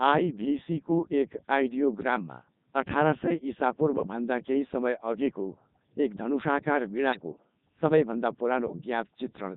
आइभिसीको एक आइडियोग्राममा अठार सय इसापूर्वभन्दा केही समयअघिको एक धनुषाकार वीणाको सबैभन्दा पुरानो ज्ञात चित्रण